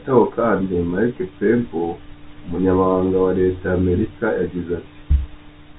aho kandi, Mike Pompeo, umunyamabanga wa leta y'Amerika, yagize ati:.